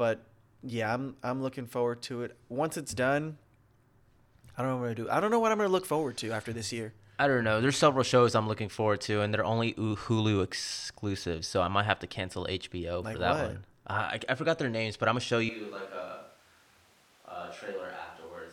But yeah, I'm I'm looking forward to it. Once it's done, I don't know what I'm gonna do. I don't know what I'm gonna look forward to after this year. I don't know. There's several shows I'm looking forward to, and they're only Hulu exclusive, so I might have to cancel HBO like for that what? one. Uh, I, I forgot their names, but I'm gonna show you like a, a trailer afterwards.